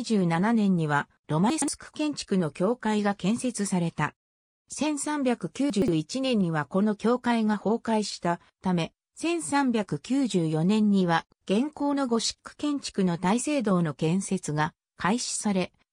年にはロマネスク建築の教会が建設された。1391年にはこの教会が崩壊したため、1394年には現行のゴシック建築の大聖堂の建設が開始され、